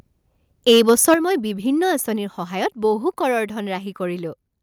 এই বছৰ মই বিভিন্ন আঁচনিৰ সহায়ত বহু কৰৰ ধন ৰাহি কৰিলোঁ।